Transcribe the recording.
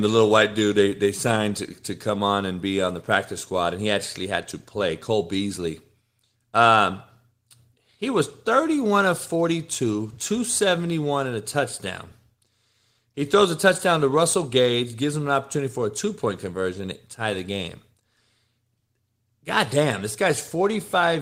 The little white dude they, they signed to, to come on and be on the practice squad, and he actually had to play Cole Beasley. Um, he was 31 of 42, 271 and a touchdown. He throws a touchdown to Russell Gage, gives him an opportunity for a two point conversion to tie the game. God damn, this guy's 45